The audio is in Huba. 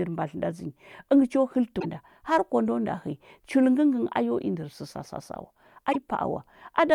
mbadlə nda dzə nyi. Əngə cho həltə nda, har kwa nda o nda hə nyi. Chulkə ngə ngə a yo i ndər sa sasa sa wa. i pa a wa, a da